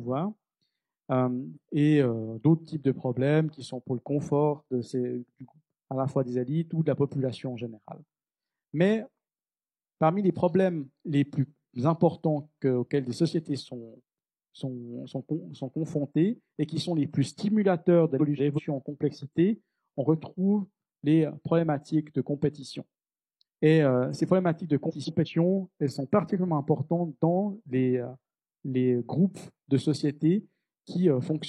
pouvoir, et d'autres types de problèmes qui sont pour le confort de ces, à la fois des élites ou de la population en général. Mais parmi les problèmes les plus importants auxquels les sociétés sont, confrontées et qui sont les plus stimulateurs de l'évolution en complexité, on retrouve les problématiques de compétition. Et euh, ces problématiques de compétition, elles sont particulièrement importantes dans les, euh, groupes de sociétés qui euh, fonctionnent